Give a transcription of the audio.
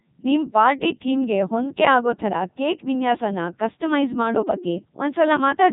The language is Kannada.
ನಿಮ್ ಪಾರ್ಟಿ ಥೀಮ್‌ಗೆ ಹೊಂದ್ಕೆ ಆಗೋ ಥರ ಕೇಕ್ ವಿನ್ಯಾಸನ ಕಸ್ಟಮೈಸ್ ಮಾಡೋ ಬಗ್ಗೆ ಒಂದ್ಸಲ